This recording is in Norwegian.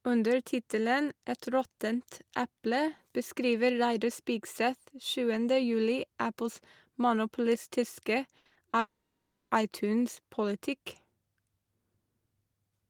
Under tittelen «Et råttent eple» beskriver Reidar Spigseth 7. juli Apples monopolistiske og iTunes-politikk.